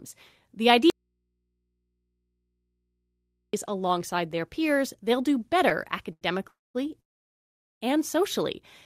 The idea alongside their peers, they'll do better academically and socially.